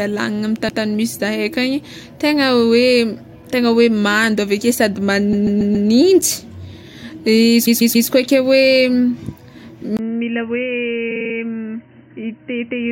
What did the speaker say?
Bealagnana amy tany misy zahay akagny tegna tegna hoe mando aveke sady magnintsy izy koa ke hoe mila hoe hitehirizana